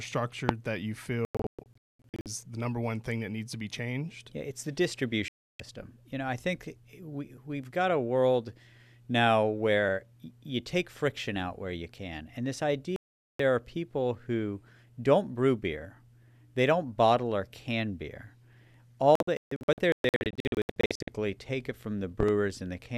structured that you feel is the number one thing that needs to be changed? Yeah, it's the distribution system. You know, I think we we've got a world now where you take friction out where you can, and this idea there are people who don't brew beer, they don't bottle or can beer, all that what they're there to do is basically take it from the brewers and the